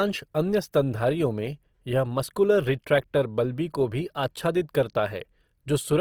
अन्य स्तनधारियों में, यह मस्कुलर रिट्रैक्टर बल्बी को भी आच्छादित करता है, जो